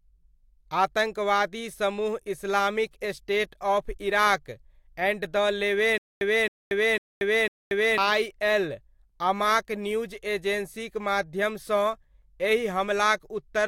आतङ्कवादी समूह Islamic State of Iraq and the Levant, ISIL, Amaq news एजेन्सीक माध्यमसँ एहि हमलाक